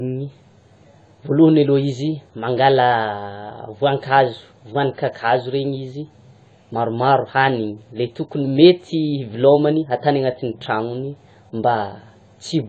voalohany aloha izy mangala voankazo, voan'ny kakazo reny izy, maromaro haniny le tokony mety hivilômany atany anatin'ny tranony; mba tsy